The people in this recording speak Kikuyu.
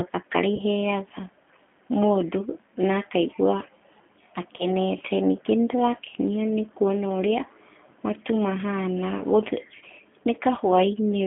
gothaka rĩheaga mũndũ, nakaigua akenete, ningĩ nĩndĩrakenio nĩ kuona ũrĩa matu mahana gũth nĩ kahwa-inĩ